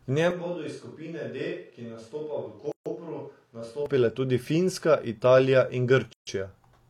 V njem bodo iz skupine D, ki nastopa v Kopru, nastopile tudi Finska, Italija in Grčija.